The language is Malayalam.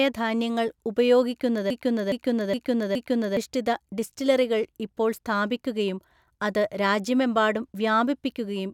ധാന്യങ്ങൾ ഉപയോഗിക്കുന്നതിന് അധിഷ്ഠിത ഡിസ്റ്റിലറികൾഇപ്പോൾ സ്ഥാപിക്കുകയും അത് രാജ്യമെമ്പാടും വ്യാപിപ്പിക്കുകയും